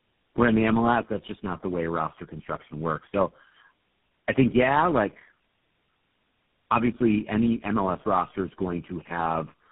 Where in the MLS, that's just not the way roster construction works. So I think, yeah, like obviously any MLS roster is going to have